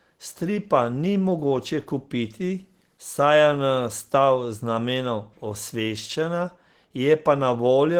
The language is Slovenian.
Stripa ni mogoče kupiti, saj je nastal z namenom osveščanja, je pa na voljo